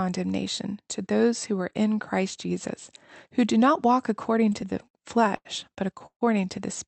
condemnation to those who are in Christ Jesus, who do not walk according to the flesh, but according to the